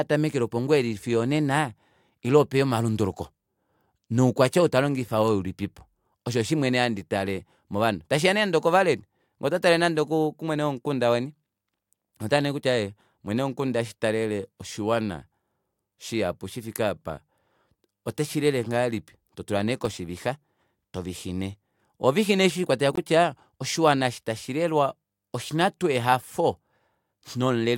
atamekele opo ngoo eli fiyo onena ile opeya omalunduluko noukwatya ou talongifa oyoo ulipipo osho oshimwe nee handi tale movanhu tashiya nee nande okovaleli ngee otwatale nande oku oku mwene womukunda weni otwakala nee kutya ee mwene womukunda eshi talele oshiwana shihapu shifike aapa oteshilele ngahalipi totula nee koshivixa nee ohovixi nee shiikwatelela kutya oshiwana eshi tashilelwa oshina tuu ehafo nomuleli